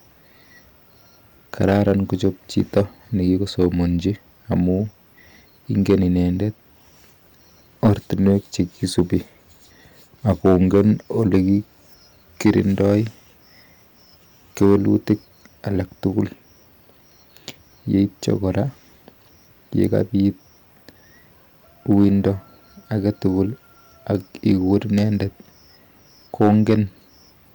taousheek alak magat kochop chito nikisomanchii ngaleek ap sitimeet yeityoo koraa yekapiit uindaaa kongeen